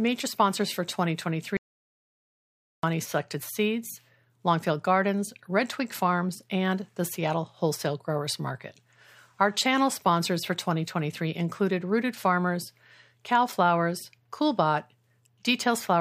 major sponsors for 2023 Johnny Selected Seeds, Longfield Gardens, Red Twig Farms, and the Seattle Wholesale Growers Market. Our channel sponsors for 2023 included Rooted Farmers, Cal Flowers, Coolbot, Details Flowers